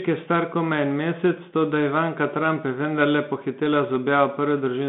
je star komaj en mesec, toda Ivanka Trump je vendarle pohitela z objavo prve